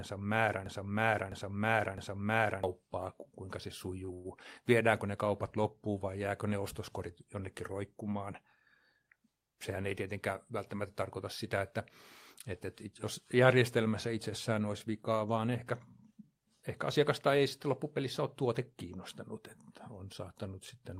kauppaa, kuinka se sujuu. Viedäänkö ne kaupat loppuun vai jääkö ne ostoskorit jonnekin roikkumaan? Sehän ei tietenkään välttämättä tarkoita sitä, että, että, että jos järjestelmässä itsessään olisi vikaa, vaan ehkä ehkä asiakasta ei sitten loppupelissä ole tuote kiinnostanut, että on saattanut sitten